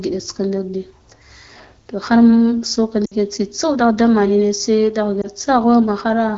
ngida diyin to har soka ndiken tsitsa wuɗagh daman nine se dagh gan tsaghwa ma khara